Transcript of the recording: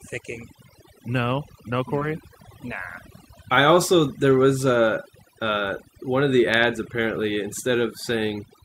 thinking. No, no, hmm. Corey. Nah. I also there was a uh, uh, one of the ads apparently instead of saying